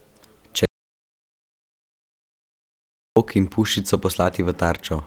Če lok in puščico poslati v tarčo?